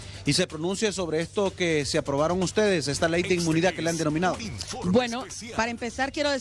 y se pronuncie sobre esto que se aprobaron ustedes, esta ley de inmunidad que le han denominado. Bueno, para empezar quiero